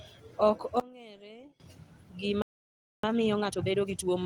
Ok ong�ere gima miyo ng�ato bedo gi tuwo